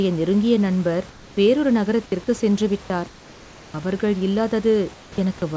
நெருங்கிய நண்பர் வேறொரு நகரத்திற்குச் சென்று விட்டார், அவர்கள் இல்லாதது எனக்கு